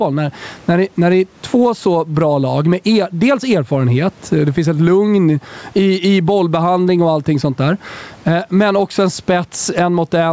När, när, det, när det är två så bra lag med er, dels erfarenhet, eh, det finns ett lugn i, i bollbehandling och allting sånt där. Eh, men också en spets, en mot